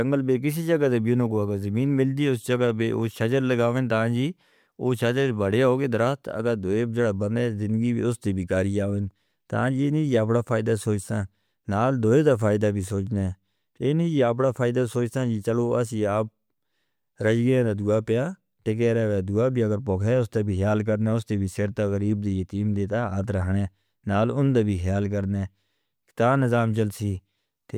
جنگل بھی ہے کسی جگہ دے بھی انہوں کو اگر زمین مل دی اس جگہ بھی وہ شجر لگاویں تانجی وہ شجر بڑے ہو گئے درخت۔ اگر دوئے بنائے زندگی بھی اس تے بھی کاریاں تانجی نہیں یا بڑا فائدہ سوچسا نال دوئے دا فائدہ بھی سوچنا ہے کہ تانظام جالسی